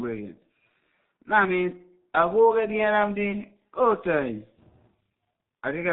lo ghom. Na amiin, a ghoogh a dighi enaam di ootaany odi